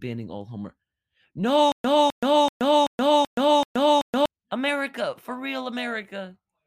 banning all homework. No, America, for real, America,